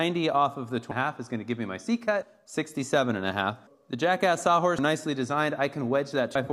90 off of the 22 half is gonna give me my C cut, 67 and a half. The jackass sawhorses nicely designed. I can wedge that two by